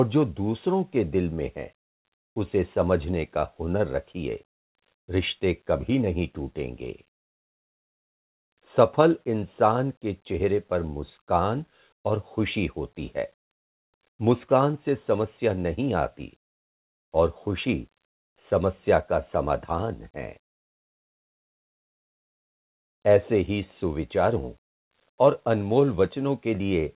और जो दूसरों के दिल में है उसे समझने का हुनर रखिए रिश्ते कभी नहीं टूटेंगे सफल इंसान के चेहरे पर मुस्कान और खुशी होती है मुस्कान से समस्या नहीं आती और खुशी समस्या का समाधान है ऐसे ही सुविचारों और अनमोल वचनों के लिए